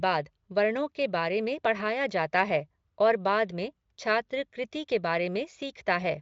बाद, वर्णों के बारे में पढ़ाया जाता है और बाद में, छात्र कृति के बारे में सीखता है।